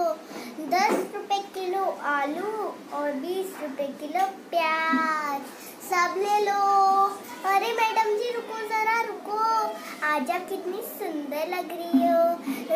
दस रुपए किलो आलू और बीस रुपए किलो प्याज सब ले लो अरे मैडम जी रुको जरा रुको आजा कितनी सुंदर लग रही हो